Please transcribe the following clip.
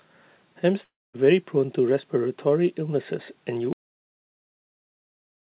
hamsters very prone to respiratory illnesses and you